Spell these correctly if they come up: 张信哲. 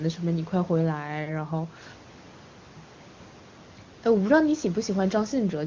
的什么“你快回来”，然后，哎，我不知道你喜不喜欢张信哲，